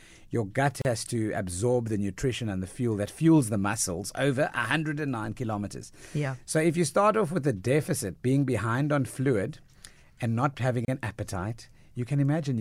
your gut has to absorb the nutrition and the fuel that fuels the muscles over 109 kilometers. Yeah. So if you start off with a deficit, being behind on fluid and not having an appetite, you can imagine